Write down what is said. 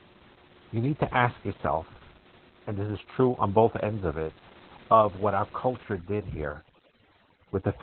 you need to ask yourself, and this is true on both ends of it of what our culture did here with the